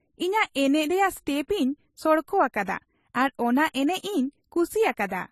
ᱤᱧᱟᱹᱜ ᱮᱱᱮᱡ ᱨᱮᱭᱟᱜ ᱥᱴᱮᱯ ᱤᱧ ᱥᱚᱲᱠᱚ ᱟᱠᱟᱫᱟ ᱟᱨ ᱚᱱᱟ ᱮᱱᱮᱡ ᱤᱧ ᱠᱩᱥᱤ ᱟᱠᱟᱫᱟ ᱾